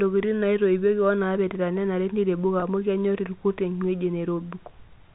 ntokitin naitoipieki onaapetita nenare neirebuk amu kenyor irkurt eng'weji nairebuk.